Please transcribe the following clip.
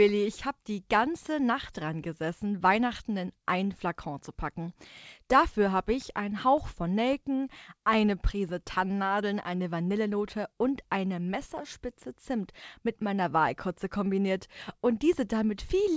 Willy, ich hab die ganze Nacht dran gesessen, Weihnachten in einen Flakon zu packen. Dafür habe ich einen Hauch von Nelken, eine Prise Tannennadeln, eine Vanillenote und eine Messerspitze Zimt mit meiner Wahlkotze kombiniert und diese dann mit viel